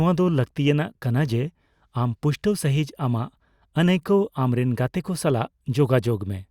ᱱᱚᱣᱟ ᱫᱚ ᱞᱟᱹᱠᱛᱤᱭᱟᱱᱟᱜ ᱠᱟᱱᱟ ᱡᱮ ᱟᱢ ᱯᱩᱥᱴᱟᱹᱣ ᱥᱟᱹᱦᱤᱡᱽ ᱟᱢᱟᱜ ᱟᱹᱱᱟᱹᱭᱠᱟᱹᱣ ᱟᱢ ᱨᱮᱱ ᱜᱟᱛᱮ ᱠᱚ ᱥᱟᱞᱟᱜ ᱡᱳᱜᱟᱡᱳᱜ ᱢᱮ ᱾